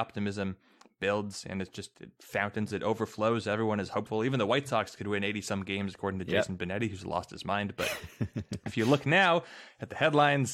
optimism builds, and it's just it fountains, it overflows. Everyone is hopeful. Even the White Sox could win 80 some games, according to yep. Jason Benetti, who's lost his mind. But if you look now at the headlines,